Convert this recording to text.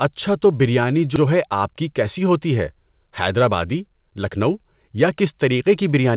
اچھا تو بریانی جو ہے آپ کی کیسی ہوتی ہے، حیدرآبادی لکھنؤ یا کس طریقے کی بریانی